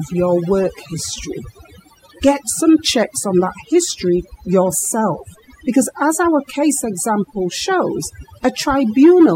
your work history get some checks on that history yourself. Because as our case example shows, a tribunal